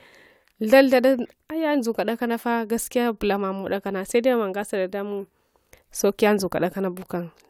thad thada ayah ndzuk kuda kanfah gaskiya bulamamow dakanafah sede amunga sa dadamung sankiye ndzulsa dakanabukam